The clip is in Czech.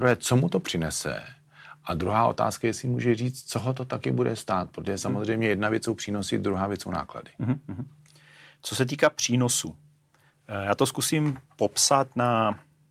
prvé, co mu to přinese, a druhá otázka, jestli může říct, co ho to taky bude stát, protože mhm. samozřejmě jedna věc jsou přínosy, druhá věc jsou náklady. Mhm, mhm. Co se týká přínosu, eh, já to zkusím popsat na